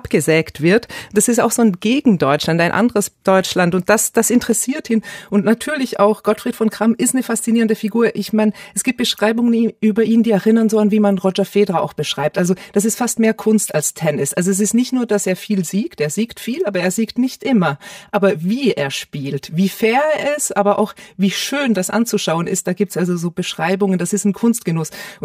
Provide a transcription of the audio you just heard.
abgesägt wird. Das ist auch so ein Gegendeutschland, ein anderes Deutschland und das, das interessiert ihn. Und natürlich auch Gottfried von Kramm ist eine faszinierende Figur. Ich meine, es gibt Beschreibungen über ihn, die erinnern man so an, wie man Roger Federer auch beschreibt. Also das ist fast mehr Kunst als Tennis. Also es ist nicht nur, dass er viel siegt, er siegt viel, aber er siegt nicht immer. Aber wie er spielt, wie fair er ist, aber auch wie schön das anzuschauen ist, da gibt es also so Beschreibungen, das ist ein Kunstgenuss.